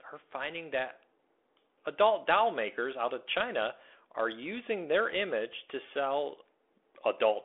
are finding that adult doll makers out of China are using their image to sell adult